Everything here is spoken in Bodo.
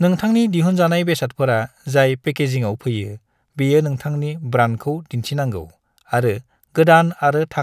नोंथांनि दिहुनजानाय बेसादफोरा जाय पेकेजिंआव फैयो बेयो नोंथांनि ब्रान्डखौ दिन्थिनांगौ आरो गोदान आरो